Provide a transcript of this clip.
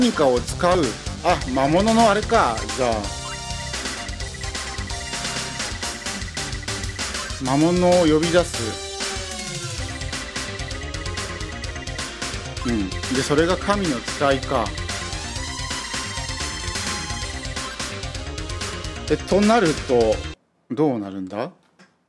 かを使うあ魔物のあれかじゃあ魔物を呼び出すうんでそれが神の使いかえとなるとどうなるんだ